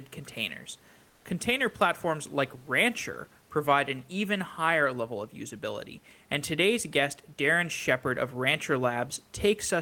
containers. Container platforms like Rancher provide an even higher level of usability, and today's guest, Darren Shepherd of Rancher Labs, takes us